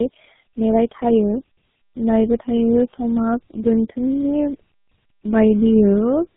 थयो। नैबु थयो स मप् गुन्थन्ग् नि बदि